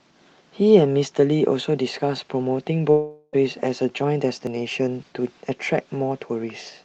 he and Mister lee also discussed promoting both countries as A joint destination to attract more tourists